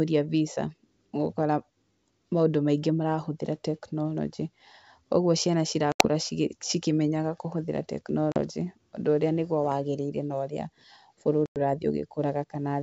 Visa nĩ ũgũkora maundũ maingĩ marahũthĩra tekinoronjĩ. Ũguo ciana cirakũra cikĩmenyaga kũhũthĩra tekinoronjĩ, ũndũ ũrĩa nĩ guo wagĩrĩire na ũrĩa bũrũri ũrathiĩ ũgĩkũraga kana